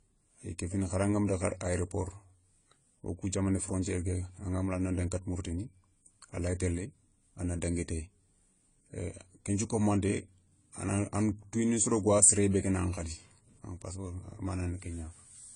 kéfini hara ngama daga hara aeroport, wo kou diamané frontiere ké angana mounda a nan dangui katta mourténi a laye télé, a na dangui téye kenthiou kofou manté a na touwindini soro kouwa sere bé geunaηa khadi passeport ké manna ni kégna.